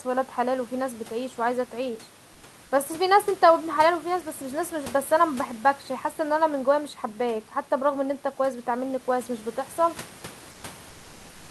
ولاد حلال وفي ناس بتعيش وعايزة تعيش بس في ناس انت وابن حلال وفي ناس بس مش ناس مش بس انا ما بحبكش حاسة ان انا من جوايا مش حباك حتى برغم ان انت كويس بتعاملني كويس مش بتحصل